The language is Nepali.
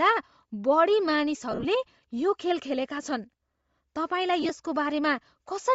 बढी मानिसहरूले यो खेल खेलेका छन्। तपाईँलाई यसको बारेमा कसरी